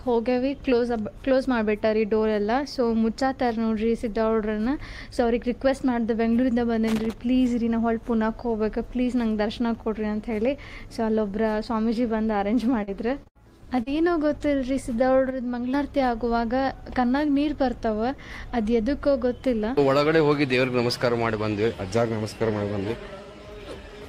ಹೋಗ್ಯಾವಿ close close ಮಾಡಿಬಿಟ್ಟಾರಿ ಡೋರೆಲ್ಲ so ಮುಚ್ಚಾತಾರ ನೋಡ್ರಿ ಸಿದ್ದವ್ರನ್ನ ಸೊ ಅವ್ರಿಗೆ ರಿಕ್ವೆಸ್ಟ್ ಮಾಡಿದೆ ಬೆಂಗಳೂರಿಂದ ಬಂದೇನಿ ರೀ ಪ್ಲೀಸ್ ರೀ ನಾ ಹೊಳ್ ಪುನಕ್ಕೆ ಹೋಗ್ಬೇಕು ಪ್ಲೀಸ್ ನಂಗೆ ದರ್ಶನ ಕೊಡ್ರಿ ಅಂತ ಹೇಳಿ ಸೊ ಅಲ್ಲೊಬ್ಬರ ಸ್ವಾಮೀಜಿ ಬಂದು ಅರೇಂಜ್ ಮಾಡಿದ್ರು ಅದೇನೋ ಗೊತ್ತಿಲ್ಲರಿ ಸಿದ್ದವ್ರದ್ದು ಮಂಗಳಾರತಿ ಆಗುವಾಗ ಕಣ್ಣಾಗ ನೀರು ಬರ್ತಾವ ಅದ್ ಎದಕ್ಕೋ ಗೊತ್ತಿಲ್ಲ ಒಳಗಡೆ ಹೋಗಿ ದೇವ್ರಿಗೆ ನಮಸ್ಕಾರ ಮಾಡಿ ಬಂದ್ವಿ ಅಜ್ಜಾಗ ನಮಸ್ಕಾರ ಮಾಡಿ ಬಂದ್ವಿ